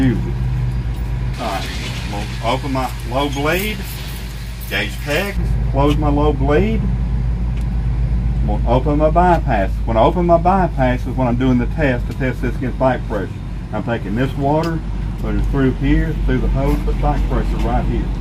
use it. All right, we'll open my low bleed, gauge pegs, close my low bleed, will open my bypass. When I open my bypass is when I'm doing the test to test this against back pressure. I'm taking this water, put it through here, through the hose, put back pressure right here.